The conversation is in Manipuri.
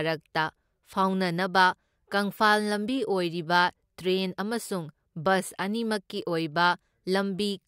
ꯃꯔꯛꯇ ꯐꯥꯎꯅꯅꯕ ꯀꯪꯐꯥꯜ ꯂꯝꯕꯤ ꯑꯣꯏꯔꯤꯕ ꯇ꯭ꯔꯦꯟ ꯑꯃꯁꯨꯡ ꯕꯁ ꯑꯅꯤꯃꯛꯀꯤ ꯑꯣꯏꯕ ꯂꯝꯕꯤ